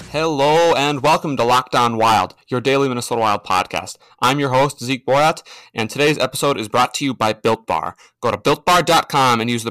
Hello and welcome to Locked On Wild, your daily Minnesota Wild podcast. I'm your host, Zeke Boyat, and today's episode is brought to you by Built Bar. Go to builtbar.com and use the